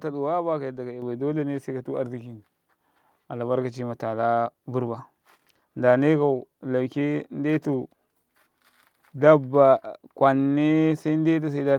﻿Kawabaya kayaɗɗa ka yaibai ɗolene se katu arꙁikini albarkaci matala burba ndane kau lauke nɗeɗu dabba kwane se ndetu saida